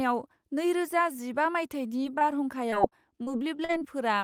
नैरोजा जिबा मायथाइनि बारहुंखायाव मोब्लिब लाइनफोरा